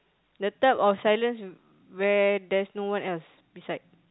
the type of silence where there's no one else beside